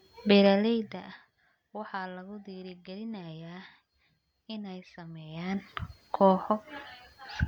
Beeralayda waxaa lagu dhiirigelinayaa inay sameeyaan kooxo